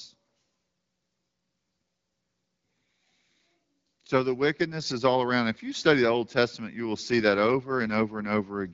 So the wickedness is all around. If you study the Old Testament, you will see that over and over and over